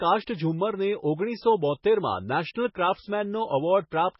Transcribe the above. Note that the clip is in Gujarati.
કાષ્ઠઝુમ્મરને ઓગણીસસો બોત્તેરમાં નેશનલ ક્રાફ્ટસમૅનનો ઍવૉર્ડ પ્રાપ્ત